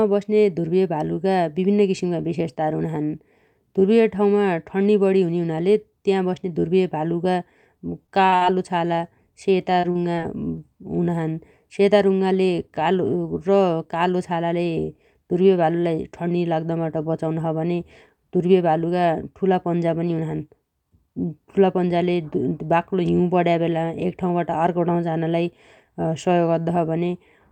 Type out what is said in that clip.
बस्ने ध्रुवीय भालुगा विभिन्न किसिमका विशेषताहरू हुनाछन् । ध्रुवीय ठाउँमा ठण्नी बढि हुने हुनाले त्या बस्ने ध्रुवीय भालुगा कालो छाला सेता रूंगा हुनाछन् । सेता रूंगाले कालो र कालो छालाले ध्रुवीय भालुलाइ ठण्नी लाग्नबाट बचाउनो छ भने ध्रुवीय भालुगा ठुला पन्जा पनि हुनाछन् । ठुला पन्जाले बाक्लो हिउ पण्या बेला एक ठाउँबाट अर्को ठाउँ झानलाइ सहयोग अद्दोछ भने